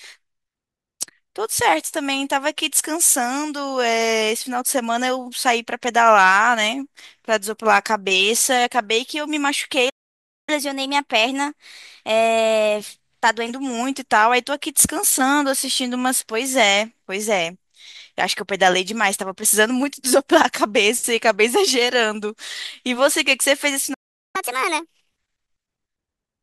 Tudo certo também, tava aqui descansando. é, esse final de semana eu saí pra pedalar, né? Pra desopilar a cabeça. Acabei que eu me machuquei, lesionei minha perna. é, tá doendo muito e tal. Aí tô aqui descansando, assistindo umas. Pois é, pois é. Eu acho que eu pedalei demais, tava precisando muito desopilar a cabeça e acabei exagerando. E você, o que que você fez esse final de semana?